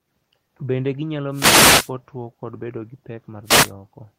Bende ginyalo miyo dhok otwo kod bedo gi pek mar dhi oko.